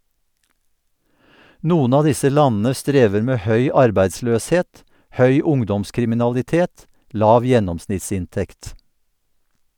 Noen av disse landene strever med høy arbeidsløshet, høy ungdomskriminalitet, lav gjennomsnittsinntekt.